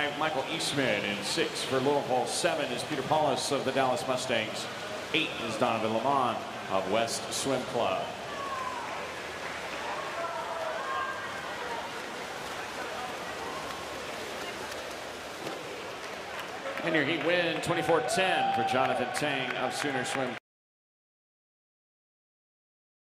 Michael Eastman in six. For Little Hall seven is Peter Paulus of the Dallas Mustangs. Eight is Donovan Lamont of West Swim Club. And your heat win 24-10 for Jonathan Tang of Sooner Swim